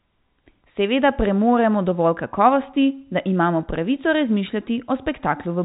Seveda premoremo dovolj kakovosti, da imamo pravico razmišljati o spektaklu v